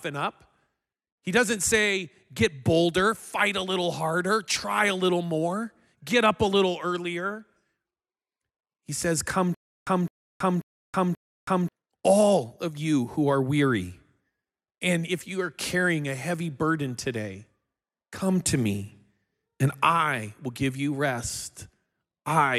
up. He doesn't say, get bolder, fight a little harder, try a little more, get up a little earlier. He says, Come all of you who are weary. And if you are carrying a heavy burden today, come to me, and I will give you rest. I